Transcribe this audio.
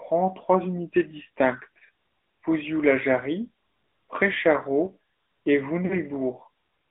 comprend trois unités distinctes, Pouzioux-la-Jarrie, Précharaux et Vouneuil-Bourg.